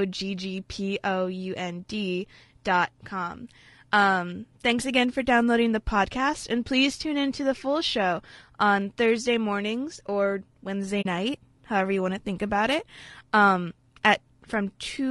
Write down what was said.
G G P O U N D dot com. Um, thanks again for downloading the podcast, and please tune in to the full show on Thursday mornings or Wednesday night, however you want to think about it, um, at from